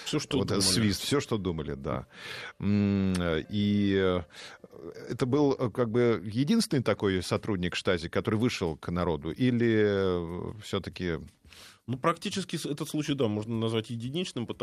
Все, что вот этот свист, все, что думали, да. И э, это был как бы единственный такой сотрудник штази, который вышел к народу, или все-таки ну, практически этот случай, да, можно назвать единичным,